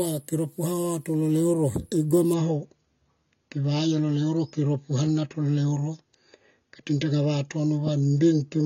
ke ro pua ho tolo leuro e goma ho ke va i tolo leuro kero pua ho lolo leur. Keti tanga vatono van mbeng ke